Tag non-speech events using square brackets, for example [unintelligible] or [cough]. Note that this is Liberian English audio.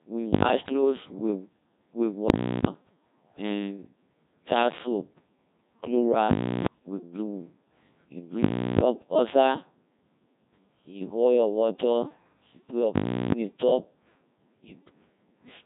We wash clothes with water and tie soap chloride with blue. you bring tub outside you haul your water you put your in ley tub [unintelligible]